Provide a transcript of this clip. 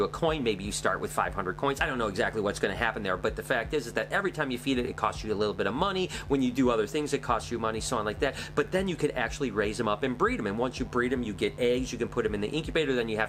a coin coin. Maybe you start with 500 coins. I don't know exactly what's going to happen there, but the fact is, is that every time you feed it, it costs you a little bit of money. When you do other things, it costs you money, so on like that. But then you can actually raise them up and breed them. And once you breed them, you get eggs. You can put them in the incubator. Then you have